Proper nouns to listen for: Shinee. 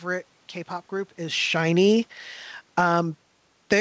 K-pop group is Shinee. Um,